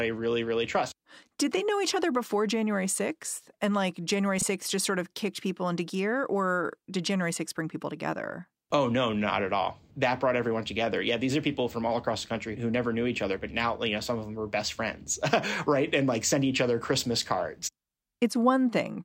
I really, really trust. Did they know each other before January 6th? And like January 6th just sort of kicked people into gear, or did January 6th bring people together? Oh, no, not at all. That brought everyone together. Yeah, these are people from all across the country who never knew each other, but now, you know, some of them are best friends, right? And like send each other Christmas cards. It's one thing